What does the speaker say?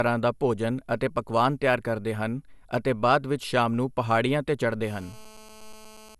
ਤਰ੍ਹਾਂ ਦਾ ਭੋਜਨ ਅਤੇ ਪਕਵਾਨ ਤਿਆਰ ਕਰਦੇ ਹਨ ਅਤੇ ਬਾਅਦ ਵਿੱਚ ਸ਼ਾਮ ਨੂੰ ਪਹਾੜੀਆਂ 'ਤੇ ਚੜ੍ਹਦੇ ਹਨ।